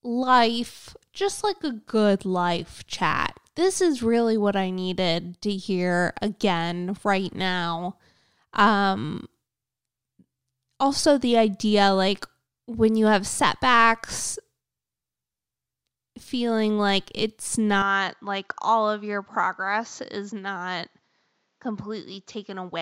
life, just like a good life chat this is really what I needed to hear again right now. Um, also, the idea like when you have setbacks, feeling like it's not like all of your progress is not completely taken away,